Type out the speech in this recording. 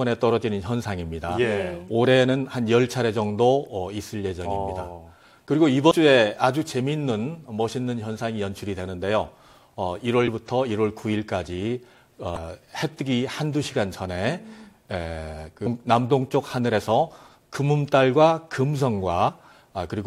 떨어지는 현상입니다. 예. 올해는 한 열차례 정도 어, 있을 예정입니다. 어. 그리고 이번 주에 아주 재미있는 멋있는 현상이 연출이 되는데요. 어, 1월 6일부터 1월 9일까지 어, 해뜨기 한두 시간 전에 에, 그 동, 남동쪽 하늘에서 금음달과 금성과 아, 그리고